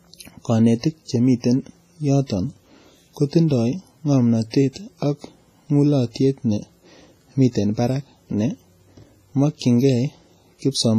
kanetik chemiten yoton kotindoi ng'omnoyetnak mulotyet ne miten barak nemokchingei